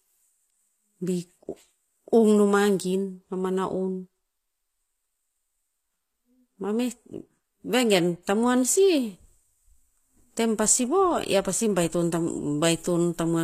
Bi ong noma gin pama na'on. Mameh, vegen, tamuan sih, tem pa sivo, ear pasi baiton tam- baiton tamuan